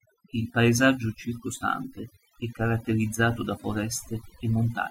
Il paesaggio circostante è caratterizzato da foreste e montagne.